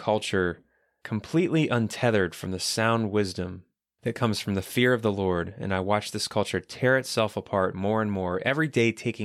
culture completely untethered from the sound wisdom that comes from the fear of the Lord, and I watch this culture tear itself apart more and more, every day taking